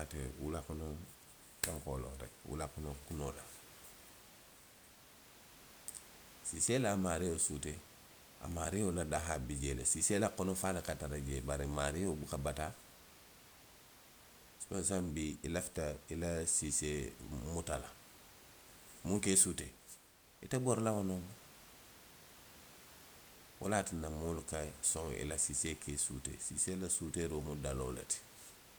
ate wula kono fenkoo reki loŋ, wula kono kunoo loŋ. Siisee la a maario suutee, a maario la dahaa bi jee le, siisee la konofaa le ka a tara jee, bari a maario buka bataa. Saayiŋ saayiŋ bii, i lafita i la siisee muta la, miŋ ka i suutee, ite bori la wo nooma. Wo le ye a tinna moolu ka soŋ i la siisee i ye i suutee. Siisee la moo suutee mu daloo le ti.